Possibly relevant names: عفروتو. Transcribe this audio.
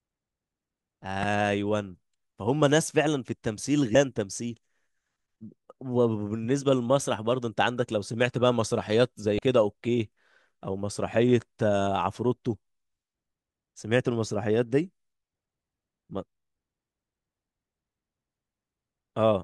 ايوه فهم ناس فعلا في التمثيل غيلان تمثيل وبالنسبه للمسرح برضه انت عندك لو سمعت بقى مسرحيات زي كده اوكي او مسرحيه آه، عفروتو سمعت المسرحيات دي اه ما